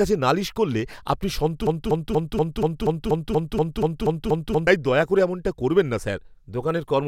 কাছে নালিশ করলে, আপনি সন্তুষ্ট তাই দয়া করে এমনটা করবেন না, স্যার। দোকানের